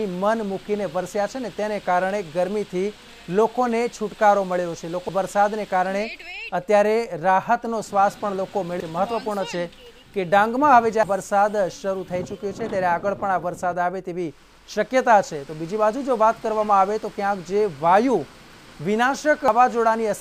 મન મૂકીને વરસ્યા છે ને તેને કારણે ગરમીથી લોકોને છુટકારો મળ્યો છે લોકોને વરસાદને કારણે અત્યારે રાહતનો શ્વાસ પણ લોકો મેળવી છે મહત્વપૂર્ણ છે કે ડાંગમાં હવે આ વરસાદ શરૂ થઈ ચૂક્યો છે ત્યારે આગળ પણ આ વરસાદ આવે તેવી શક્યતા છે તો બીજી બાજુ જો વાત કરવામાં આવે તો ક્યાંક જે વાયુ વિનાશક વાવાઝોડાની